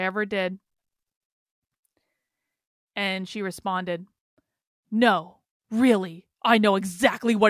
ever did. And she responded, No, really. I know exactly what